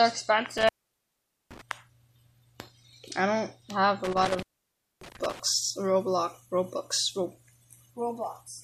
expensive. I don't have a Robux, Roblox, Robux, Rob Roblox.